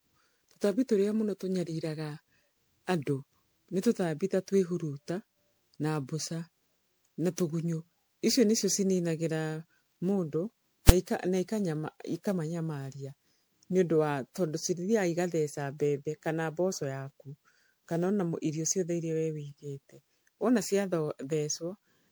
tũtambi tũrĩa mũno tũnyariraga andũ, nĩ tũtambi ta twĩhuruta, na mbũca, na tũgunyũ. Icio nĩcio cininagĩra mũndũ na na ikamanyamaria nĩ ũndũ wa tondũ cithiaga igatheca mbembe kana mboco yaku, kana ona irio ciothe irĩa we wĩigĩte. Wona ciathecwo,